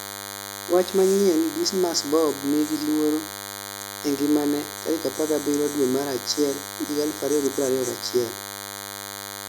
Wach manyien Dismus Bob 'nigi luoro ee ngimane' tarik 17 due mar achiel 2021